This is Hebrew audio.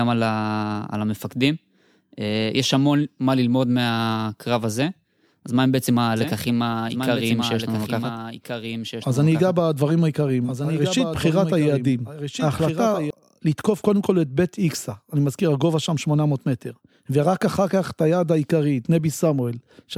על, ה, על המפקדים. אה, יש המון מה ללמוד מהקרב הזה, אז מהם בעצם הלקחים העיקריים שיש לנו לקחת? אז אני אגע בדברים העיקריים. ראשית, בחירת היעדים. ההחלטה לתקוף קודם כל את בית איקסה, אני מזכיר, הגובה שם 800 מטר, ורק אחר כך את היעד העיקרי, את נבי סמואל,